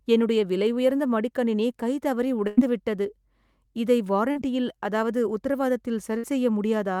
என்னுடைய விலை உயர்ந்த மடிக்கணினி கைதவறி உடைந்து விட்டது. இதை வாரென்டியில் அதாவது உத்திரவாதத்தில் சரி செய்ய முடியாதா